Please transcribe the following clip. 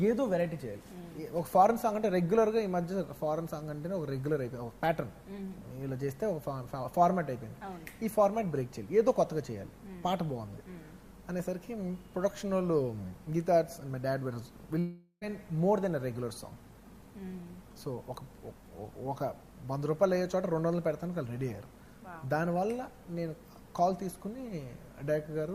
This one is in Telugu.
ఏదో వెరైటీ చేయాలి hmm. ఒక ఫారెన్ సాంగ్ అంటే రెగ్యులర్గా ఈ మధ్య ఫారెన్ సాంగ్ అంటేనే ఒక రెగ్యులర్ అయిపోయింది ఒక ప్యాటర్న్ ఇలా చేస్తే ఒక ఫార్మాట్ అయిపోయింది ఈ ఫార్మాట్ బ్రేక్ చేయాలి ఏదో కొత్తగా చేయాలి పాట బాగుంది అనేసరికి ప్రొడక్షన్ వాళ్ళు Geetha Arts and my dad were willing spend more than a regular song so ఒక ఒక వంద రూపాయలు అయ్యే చోట రెండు వందలు పెడతాను వాళ్ళు రెడీ అయ్యారు దానివల్ల నేను కాల్ తీసుకుని డైరెక్టర్ గారు